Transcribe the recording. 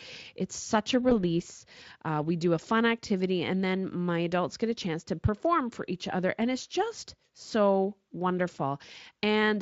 It's such a release. Uh, we do a fun activity, and then my adults get a chance to perform for each other, and it's just so wonderful. And